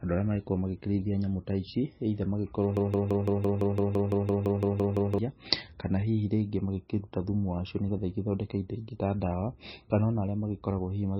andũ arĩa magĩkorwo makĩrĩthĩa nyamũ ta ici either magĩkorwo kana hĩhĩ rĩngĩ makĩrũta thũmũ wacio nĩgetha igethondeke indo ingĩ ta ndawa, kana ona arĩa hĩhĩ magĩkoragwo